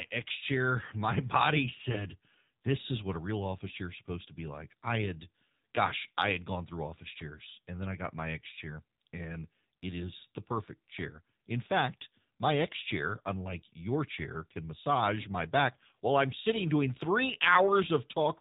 X chair, my body said, this is what a real office chair is supposed to be like. I had, gosh, I had gone through office chairs and then I got my X chair and it is the perfect chair. In fact, my X chair, unlike your chair, can massage my back while I'm sitting doing three hours of talk